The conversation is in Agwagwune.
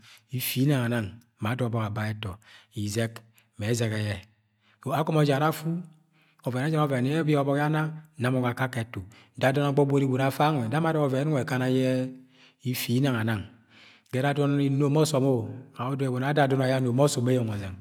itinana anana ma ada ọbọk aba ẹba izẹg mẹ ẹzẹgẹ yẹ Agomọ jẹ, ara afu, ọve̱n ejara ọvẹn ye e̱bi yẹ ọbọk ara ana, na mọ ga akakẹ ẹtu. Da adọn ayọ, gbọgọri afe gangẹ. Da mọ arẹ wa ọvẹn ẹnọng e̱kana yẹ ifineng anang. Ge̱re̱ adọn enono ma asọm o! Ga ye̱ odo, ẹgọnọ yẹ ada adọn ayọ ano ma ọsom.